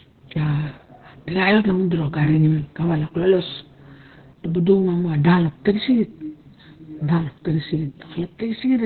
dixaot lamun dira ogarim imem dibu dima mo a da lok twisixit bat taxisat arixa